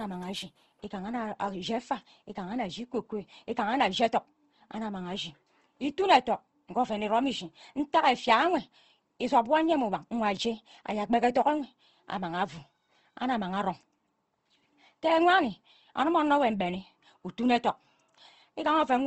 amang ashi igahara nna anuk ashi effu igaha nna annuk ashi ikokoi iyaha nma onnon an shi ethok annuk amang ashi itu ahok nghe oven inam eshi nteke efia enwe izob uwo anye mme uwan nkwa aje aja agbe ke ethok enwe amang afu annuk amang arong ke wani anim onno nwo ngbeni untu ethok igaha oven